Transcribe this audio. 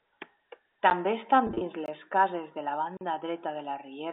També estan dins les cases de la banda dreta de la riera